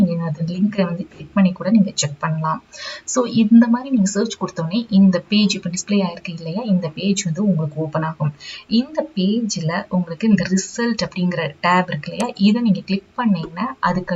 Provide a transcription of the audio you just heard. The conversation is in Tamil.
நீங்கள் அந்த லிங்க்கை வந்து கிளிக் பண்ணி கூட நீங்கள் செக் பண்ணலாம் ஸோ இந்த மாதிரி நீங்கள் சர்ச் கொடுத்தோடனே இந்த பேஜ் இப்போ டிஸ்பிளே ஆயிருக்கு இல்லையா இந்த பேஜ் வந்து உங்களுக்கு ஓப்பன் ஆகும் இந்த பேஜில் உங்களுக்கு இந்த ரிசல்ட் அப்படிங்கிற டேப் இருக்கு இல்லையா இதை நீங்கள் கிளிக் பண்ணிங்கன்னா